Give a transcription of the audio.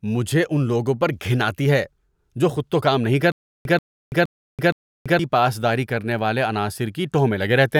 مجھے ان لوگوں پر گھن آتی ہے جو خود تو کام نہیں کرتے کی پاس داری کرنے والے عناصر کی ٹوہ میں لگے رہتے